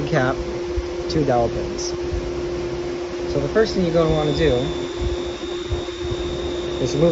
head cap, 2 dowel pins. So the first thing you're going to want to do is remove